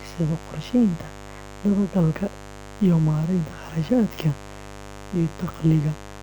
adeegsado qorsheynta, dabagalka, iyo maareynta kharashaadka iyo dakhliga